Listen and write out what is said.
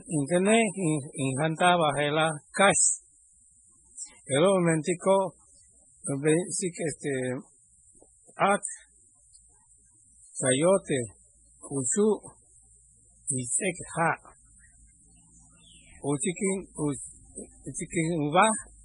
intenej in- injantaj b'aje'laj kax je'lo' umentikoo' ub'ensik este ak', chayote, k'uxu' y sek ja' uchikin us uchikin ub'aj